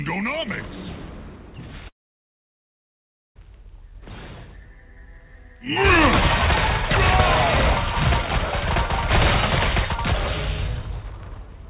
Mundonomics. Me